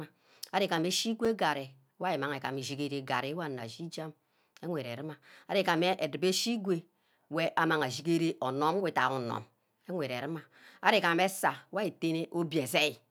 ari gama eshigwe garri wor arigameh imang igameh ishige garri wor wor ashi jam ami urumeh enwe. Arigama edubor echi gwe wey amang ashigere onorm wideha onorm ke ngwe arima, arigam asah wor ari tene obia eseh